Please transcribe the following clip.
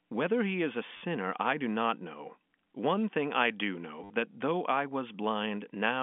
Whether he is a sinner, I do not know. One thing I do know, that though I was blind, now